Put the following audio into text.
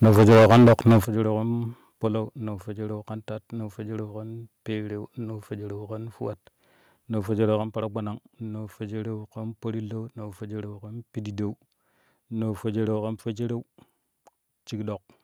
Naafwejereu kan dok naafwejereu kan palau naafwejereu kan tat naafwejereu kan pereu naafwejereu kan fuwat naafwejereu kan paragbanang naafwejereu kan parlau naafwejereu kan pididou naafwejereu kan fwejereu shik dok,